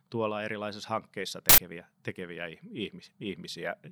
tuolla erilaisissa hankkeissa tekeviä, tekeviä ihmis, ihmisiä